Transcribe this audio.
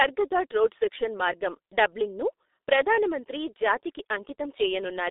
Khargaghat road section మార్గం డబ్లింగ్ను ప్రధానమంత్రి జాతికి అంకితం చేయనున్నారు.